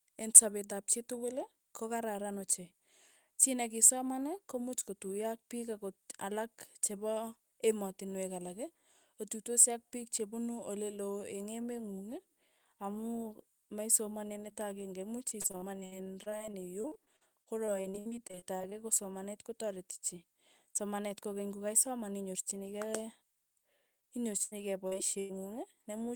eng' sapet ap chitukul ko kararan ochei, chi nekisoman ko muuch kotuiyo ak piik akot alak chepo emotinwek alak, otuitosi ak piik chepunu ole loo eng' emeeng'ung, amu maisomane netok akenge, mmuch isomanen raini yu, kora ain imitei eta ake ko somanet kotareti chi, somanet kokeny kokaisoman inyorchinikei inyorchinikei paisheng'ung nemuuch